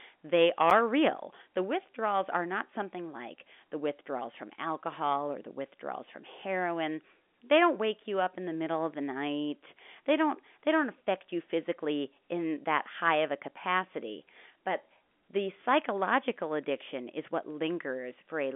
they are real, the withdrawals are not something like the withdrawals from alcohol or the withdrawals from heroin they don't wake you up in the middle of the night. They don't they don't affect you physically in that high of a capacity, but the psychological addiction is what lingers for a